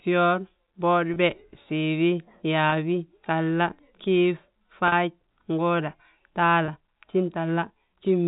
Fyoof, bwodibe, gsiibi, gyaabi, gtahla, gjiif, faaj, ngooda gtahla, gjintahla, gjimin